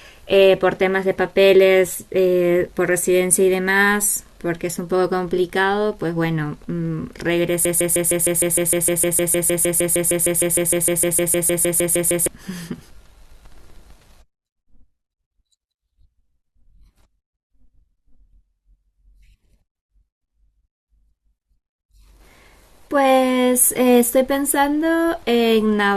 eh, por temas de papeles, eh, por residencia y demás, porque es un poco complicado, pues bueno, mm, regresar Pues eh, estoy pensando en